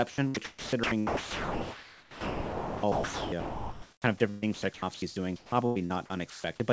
reception, which considering the finale and um, all the um, kind of different things Tchaikovsky's doing, probably not unexpected, but